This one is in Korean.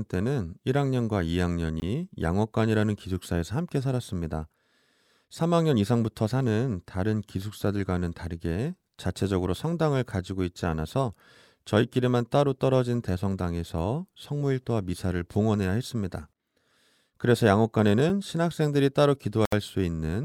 때는 1학년과 2학년이 양옥관이라는 기숙사에서 함께 살았습니다. 3학년 이상부터 사는 다른 기숙사들과는 다르게 자체적으로 성당을 가지고 있지 않아서 저희끼리만 따로 떨어진 대성당에서 성무일도와 미사를 봉헌해야 했습니다. 그래서 양옥관에는 신학생들이 따로 기도할 수 있는